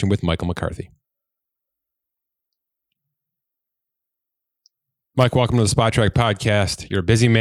with Michael McCarthy. Mike, welcome to the Spotrac Podcast. You're a busy